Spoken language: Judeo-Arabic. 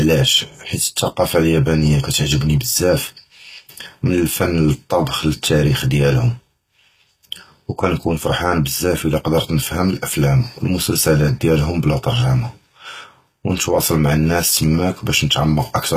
עַלַאש? חִית הַתַּקַאפָה הַיַאפָּנִיָּה קִתְעַגְ'בְנִי בְזַאפ, מִן הַפֵּן לַטִּבְח לַתַּארִיח דִיַּלְהוּם, וְקִנְקוּן פַרְחָאן בְזַאפ אִלַא קִדְרְת נְפְהַם הַאֻפְלָּאם וְהַמְּסַלְסְלַאת דִיַּלְהוּם בְלָא תַּרְגְמָה, וְנִתְוַאסְל מַעַ הַנַּאס תַּמַאק בַּאש נִתְעַמְק אֲקְתַר